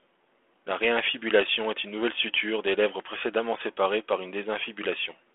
La réinfibulation est une nouvelle suture des lèvres précédemment séparées par une désinfibulation.